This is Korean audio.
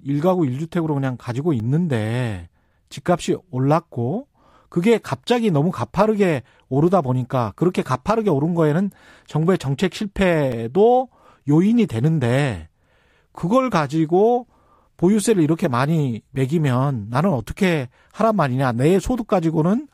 일가구 1주택으로 그냥 가지고 있는데 집값이 올랐고 그게 갑자기 너무 가파르게 오르다 보니까 그렇게 가파르게 오른 거에는 정부의 정책 실패도 요인이 되는데 그걸 가지고 보유세를 이렇게 많이 매기면 나는 어떻게 하란 말이냐. 내 소득 가지고는